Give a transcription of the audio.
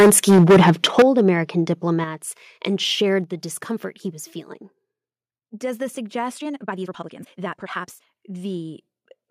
Zelensky would have told American diplomats and shared the discomfort he was feeling. Does the suggestion by these Republicans that perhaps the